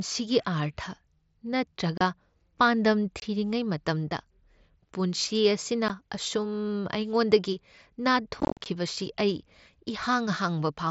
ꯄꯨꯟꯁꯤꯒꯤ ꯑꯔꯊ ꯅꯠꯇ꯭ꯔꯒ ꯄꯥꯟꯗꯝ ꯊꯤꯔꯤꯉꯩ ꯃꯇꯝꯗ ꯄꯨꯟꯁꯤ ꯑꯁꯤꯅ ꯑꯁꯨꯝ ꯑꯩꯉꯣꯟꯗꯒꯤ ꯅꯥꯟꯊꯣꯛꯈꯤꯕꯁꯤ ꯑꯩ ꯏꯍꯥꯡ ꯍꯥꯡꯕ